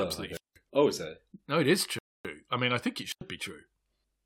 absolutely Oh, is it? No, it is true. I mean, I think it should be true.